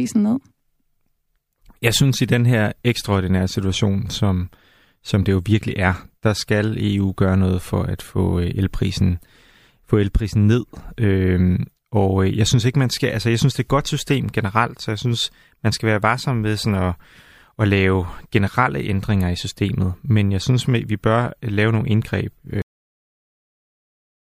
ned? Jeg synes, i den her ekstraordinære situation, som, som det jo virkelig er, der skal EU gøre noget for at få øh, elprisen, få elprisen ned. Øhm, og øh, jeg synes ikke, man skal, altså jeg synes, det er et godt system generelt, så jeg synes, man skal være varsom ved sådan at, at lave generelle ændringer i systemet. Men jeg synes, vi bør lave nogle indgreb. Øh,